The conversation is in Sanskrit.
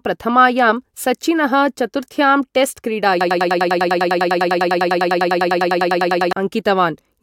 प्रथमायां, सचिनः चतुर्थ्यां टेस्ट् क्रीडायां अङ्कितवान्,